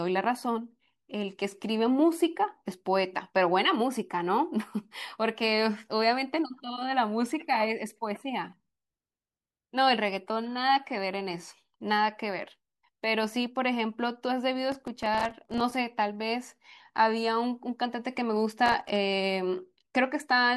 doy la razón, el que escribe música es poeta, pero buena música, ¿no? Porque obviamente no todo de la música es es poesía. No, el reggaetón nada que ver en eso, nada que ver. Pero sí, por ejemplo, tú has debido escuchar, no sé, tal vez había un, un cantante que me gusta, em, creo que está